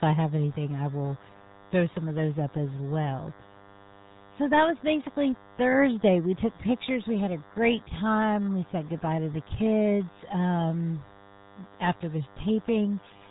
I have anything, I will throw some of those up as well. So that was basically Thursday. We took pictures. We had a great time. We said goodbye to the kids. Um, after this taping.